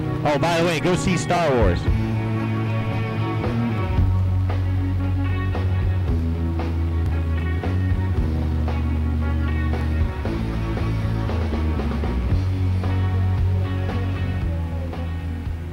Oh, by the way, go see Star Wars.